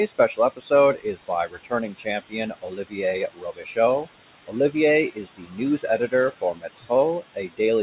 special episode is by returning champion Olivier Robichaud. Olivier is the news editor for Metro, a daily